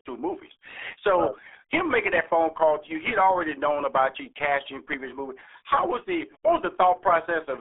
two movies. So right. him making that phone call to you, he'd already known about you, cashed in previous movie. How was the what was the thought process of